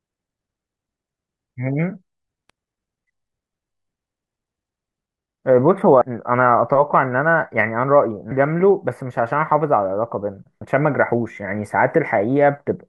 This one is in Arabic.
مهم. آه، بص هو انا اتوقع ان انا يعني انا رايي ان اجامله بس مش عشان احافظ على العلاقه بينا عشان ما اجرحوش يعني ساعات الحقيقه بتبقى